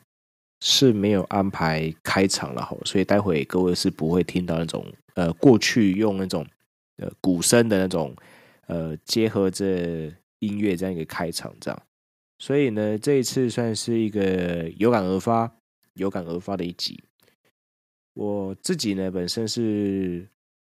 是没有安排开场了哈，所以待会各位是不会听到那种呃过去用那种呃鼓声的那种呃结合着音乐这样一个开场这样。所以呢，这一次算是一个有感而发、有感而发的一集。我自己呢，本身是。